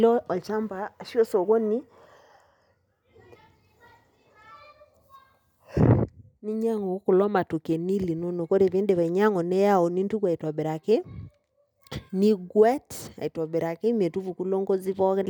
ilo olchamba ashu osokoni ninyang'u kulo matokeni linono ore piindip ainyang'u niyau nintuku aitobiraki, niguet aitobiraki metupuku ilo ngozi pooki